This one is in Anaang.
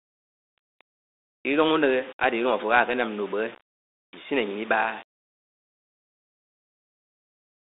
ùlung adé ìlúng afo aháhá ahenam mbúbéhẽ, isìn añýin ìbáhã,